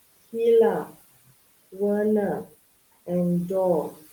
Hilah Werner and Dorr